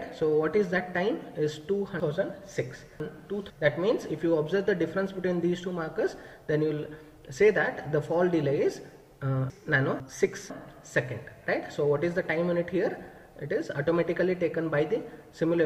so what is that time is 2006 that means if you observe the difference between these two markers, then you'll say that the fall delay is uh, 6 nanosecond, right? So what is the time unit here? It is automatically taken by the simulator,